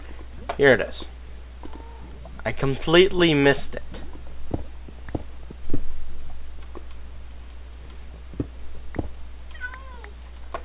Here it is. I completely missed it.